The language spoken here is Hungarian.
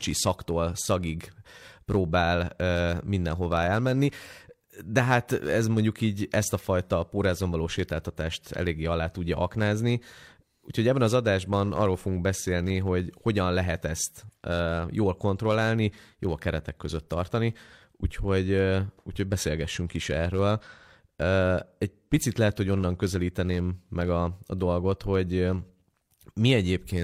szaktól szagig próbál mindenhová elmenni, de hát ez mondjuk így ezt a fajta pórázon való sétáltatást eléggé alá tudja aknázni, Úgyhogy ebben az adásban arról fogunk beszélni, hogy hogyan lehet ezt jól kontrollálni, jó a keretek között tartani, úgyhogy, úgyhogy beszélgessünk is erről. Egy picit lehet, hogy onnan közelíteném meg a, a dolgot, hogy mi egyébként